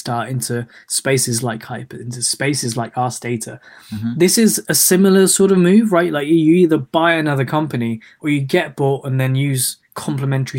start into spaces like Hyper, into spaces like Ask Data. Mm-hmm. This is a similar sort of move, right? Like you either buy another company or you get bought and then use complementary